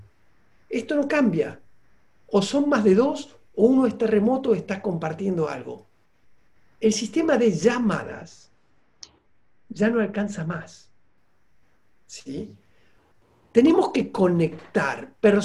esto no cambia. O son más de dos, o uno está remoto, o está compartiendo algo el sistema de llamadas ya no alcanza más. ¿sí? Tenemos que conectar